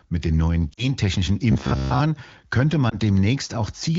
mit den neuen gentechnischen Impfverfahren könnte man demnächst auch